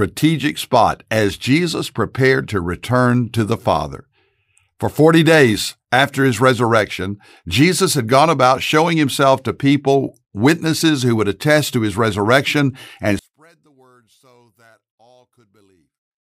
strategic spot as Jesus prepared to return to the Father. For 40 days after his resurrection, Jesus had gone about showing himself to people, witnesses who would attest to his resurrection, and spread the word so that all could believe.